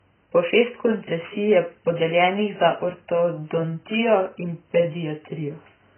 Po šest koncesij je podeljenih za ortodontijo in pediatrijo.